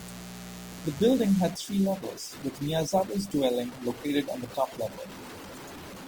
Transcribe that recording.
The building had three levels, with Miyazato's dwelling located on the top level.